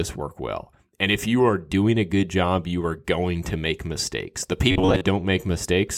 this work well. And if you are doing a good job, you are going to make mistakes. The people that don't make mistakes